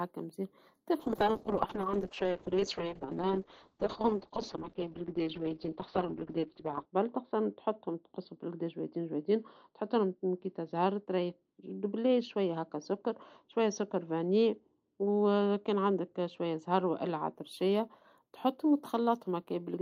هكا مزيانة ، مثلا نقول عندك شوية فراولة شوية موز ،تأخذهم تقصهم بالقدا تغسلهم بالطبيعة من قبل، تغسلهم وتحطهم بالقدا باردين باردين ، تحطهم ماء الزهر ، وبلا شوية هكا سكر ،شوية سكر فانيلا ، وكان عندك شوية زهر والا عطرجية تحطهم وتخلطهم هكذا بالقدا